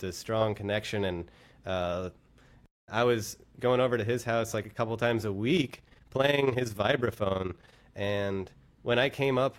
a strong connection. And uh, I was going over to his house like a couple times a week, playing his vibraphone. And when I came up